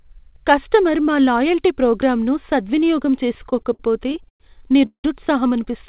Customer మా loyalty ప్రోగ్రామ్ను సద్వినియోగం చేసుకోకపోతే నిరుత్సాహమనిపిస్తుంది.